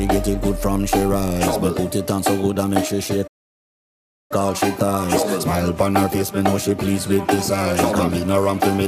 get it good from she rise But put it on so good I make she shake all she ties Smile upon her face, me know she pleased with this eyes Come in around to me,